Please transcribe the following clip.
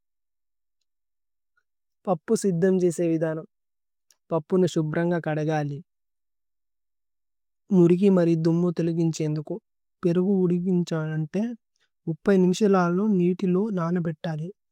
പപ്പു സിദ്ദമ് ജേസേ വിദനമ് പപ്പുനു। ശുബ്രന്ഗ കദഗലി മുരിഗി മരി ദുമ്മു। തേലിഗിന്ഛി ഏന്ദകു പിരുഗു ഉദിഛിന്ഛാനന്തേ। നിമേശലലു നീതി ലോ നനപേത്തലി